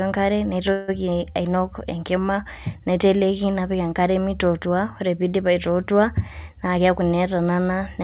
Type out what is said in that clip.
enkare, naitoki ainok enkima naiteleki napik enkare meitutua, ore peidip aitutua naa keaku naa etanana